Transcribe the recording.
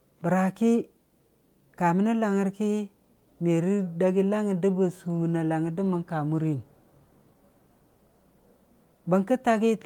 bəra ki kamənə langngər ki, me rə dagi langngər də ba suməna də mən ka muriiyən, bərkə tagi